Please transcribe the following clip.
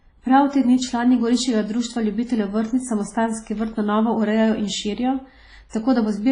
Prav te dni člani Goriškega društva ljubiteljev vrtnic samostanski vrt na novo urejajo in širijo, tako da bo